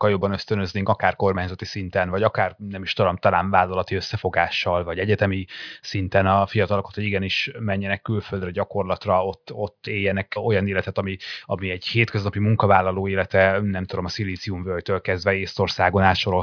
jobban ösztönöznénk, akár kormányzati szinten, vagy akár nem is tudom, talán vállalati összefogással, vagy egyetemi szinten a fiatalokat, hogy igenis menjenek külföldre gyakorlatra, ott, ott éljenek olyan életet, ami, ami egy hétköznapi munkavállaló élete, nem tudom, a völgytől kezdve Észtországon átsorolhatnánk